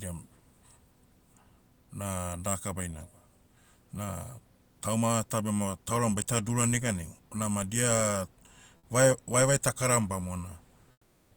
oidiam, na daka baina gwa, na tauma ta bema tauram baita durua neganai, unama dia, vae- vaevae takaram bamona.